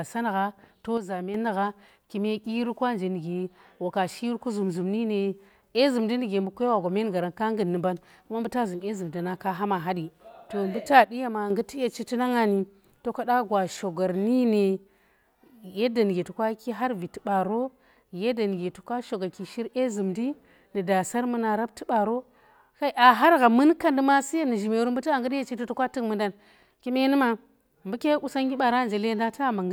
daasan ghaito zamen nu gha, kimedyiri kwa nje nu ge waka shi yir ku zum zum nine dye zumndi nuge mbu ke wa gwa men nggaran ka ngut nu mban kuma mbu ke ta zum dye zumndi na kaha ma hadi to mbu taɗi ma ghut ya chitti nangan ndi to toka yi ki har viti baaro yada nuge toka shoga ki shir dye zum ndi nu daasar muna rapti baaro kai aa har gha mun kendi ma siyen nu zhimero mbu ta ngut ye chiti to ka tuk mundan kumenuma, mbuke qusonnggi bara nje lendang tama ngut